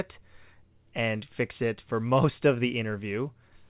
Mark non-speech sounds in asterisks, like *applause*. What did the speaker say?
it and fix it for *laughs* most of the interview.